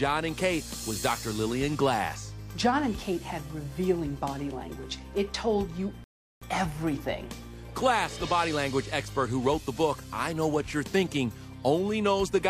Jon and Kate was Dr. Lillian Glass. Jon and Kate had revealing body language. It told you everything. Glass, the body language expert who wrote the book, I Know What You're Thinking, only knows the